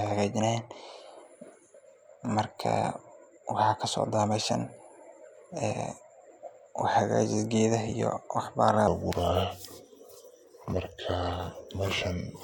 waxaa kasocdaa meeshan wax hagajis geedaha ayaa laga gurayaa,